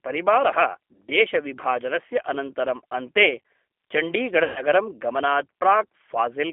परिवारः देशविभाजनस्य अनन्तरं अन्ते चण्डीगढ नगरं गमनात् प्राक् फाजिल्का